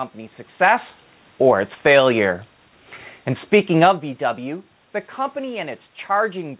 company's success or its failure. And speaking of VW, the company and its charging